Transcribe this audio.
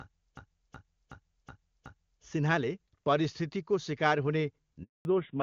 सिन्हाले परिस्थितिको सिकार हुने निर्दोष महिला पियाको भूमिका